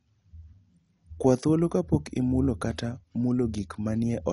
Kwa thuolo kapok imulo kata mulo gik manie